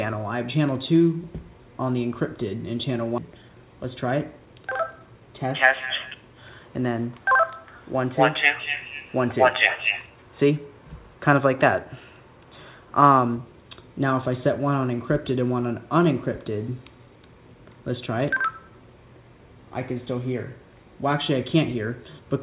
channel, I have channel two on the encrypted and channel one Let's try it. Test. Test. And then one, two. One, two. One, two. One, two. See? Kind of like that. Um, now if I set one on encrypted and one on unencrypted, let's try it. I can still hear. Well, actually, I can't hear